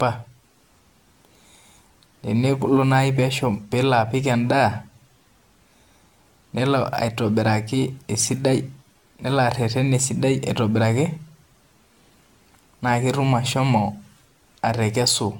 nelo areren esidai aitobiraki na ketum ashomo